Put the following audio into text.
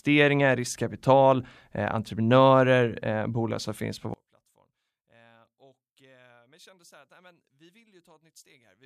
investeringar, riskkapital, eh, entreprenörer, eh, bolag som finns på vår plattform. Eh, och, eh, men kände så här att nej, men, vi vill ju ta ett nytt steg här. Vi